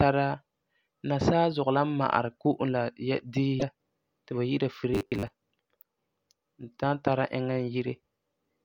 tara nasaa zugɔ la n ma'ari ko'om la diisi la ti ba yi'ira firiki la, n san tara eŋa n yire,